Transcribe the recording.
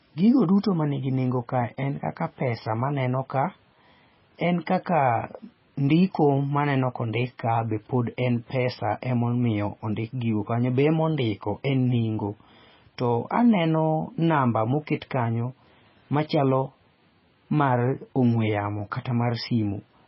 Gigo duto man gi nengo kae en kaka pesa ma aneno ka, en kaka ndiko ma aneno ka ondik kae be pod en pesa ema omiyo ondik gigo kanyo be ema ondiko en nengo. To aneno namba moket kanyo machalo mar ong'ue yamo kata mar simu